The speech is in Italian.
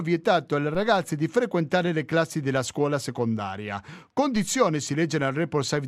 vietato alle ragazze di frequentare le classi della scuola secondaria. Condizione, si legge nel report Save